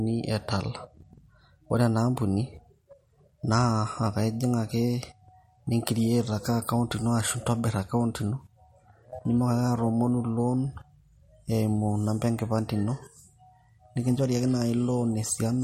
e Tala, ore enaa kambuni naa ijing ake ni CS[create account]CS ino idim ake atoomonu CS[loan]CS eimu CS[number]CS enkipande ino nikinchori CS[loan]CS esiana